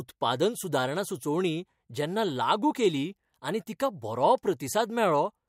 उत्पादन सुदारणा सुचोवणी जेन्ना लागू केली आनी तिका बरो प्रतिसाद मेळ्ळो